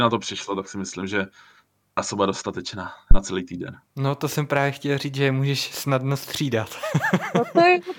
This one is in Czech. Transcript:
na to přišlo, tak si myslím, že zásoba dostatečná na celý týden. No to jsem právě chtěl říct, že můžeš snadno střídat. No to,